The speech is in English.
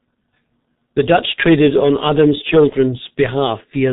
The Dutch traded on Adams's children's behalf via the